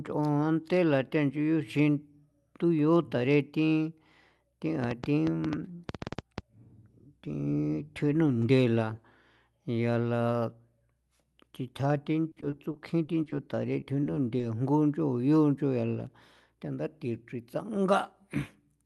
ngunch'on antela thenchiin ixin anto yuu tare thii thia thi thi thjuin nunthela yaala thi tja thi nch'on tsukjin thi nch'on tarethjo nunthe jngu yu nch'on yaala tha thii chrin tsanga'